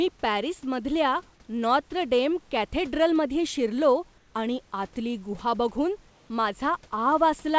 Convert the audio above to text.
पॅरिसमधल्या Notre Dame कॅथेड्रलमध्ये शिरलो आणि आतली गुहा बघून माझा आ वासला.